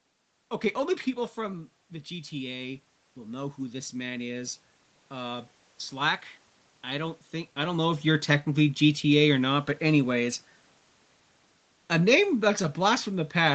Okay, only people from the GTA will know who this man is. Uh, Slack. I don't think I don't know if you're technically GTA or not, but anyways, a name that's a blast from the past